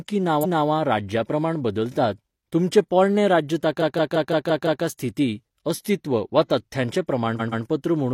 नांवां राज्या प्रमाण बदलतात, तुमचें पोरणे राज्य ताका स्थिती, अस्तित्व वा तथ्यांचें प्रमाणपत्र म्हणून